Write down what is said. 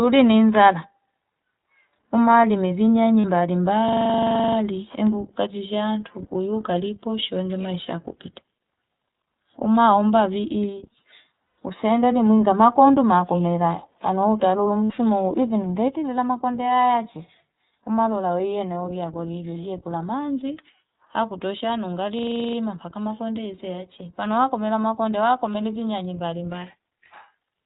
ninzala. Umali mivinyanyi mbali mbali. Ngu kajijantu, kuyuka liposho, ndema isha kupita. Umaomba vii. Usendali mwinga makondu, makomera. Kano utalulu msimu, uivini ngeiti lila makonde achi. Umalu laweye, neogia guligi, liekula manzi. Hakutosha, nungalima, pakamakonde, isi achi. Pano wakomele makonde, wakomele vinyanyi mbali mbali.